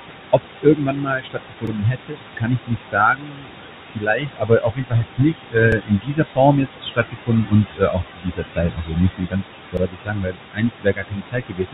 Ob es irgendwann mal stattgefunden hätte, kann ich nicht sagen, äh, vielleicht, aber auf jeden Fall hätte es nicht äh, in dieser Form jetzt stattgefunden und äh, auch zu dieser Zeit. Also muss man ganz deutlich sagen, weil eigentlich wäre gar keine Zeit gewesen. Wir